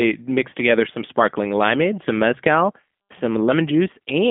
mixed together some sparkling limeade, some mezcal, some lemon juice,